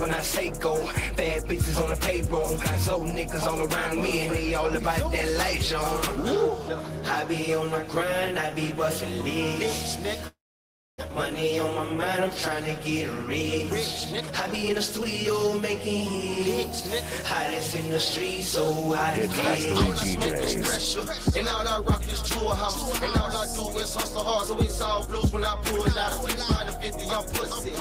when I say go. Bad bitches on the payroll. So niggas all around me and they all about that light, John. I be on the grind, I be bustin' leads. Money on my mind, I'm trying to get rich. I be in the studio making hits. Hottest in the street, so hottest it is. All I smoke is pressure, and all I rock is true house. And all I do is hustle hard, so it's all blue.